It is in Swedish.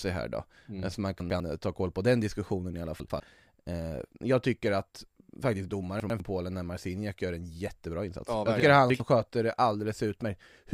sig här då. Mm. Så man kan ta koll på den diskussionen i alla fall. Jag tycker att faktiskt domaren från Polen, när Marciniak, gör en jättebra insats. Ja, jag tycker han sköter det alldeles utmärkt.